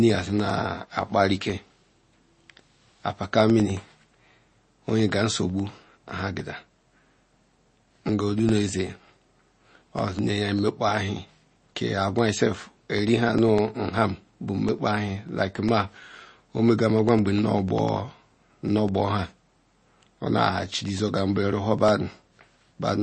ya zi na atikpa rike, abaka mini yega nsobu ka gila nu ki olu nese onye yi mepkalue, ki egwi saf ori ha un ma omega egwa burule na obuha ochuluso ruhowo budu